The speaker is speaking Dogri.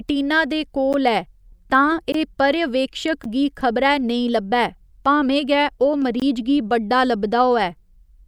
रेटिना दे कोल ऐ, तां एह् पर्यवेक्षक गी खबरै नेईं लब्भै, भामें गै ओह् मरीज गी बड्डा लभदा होऐ।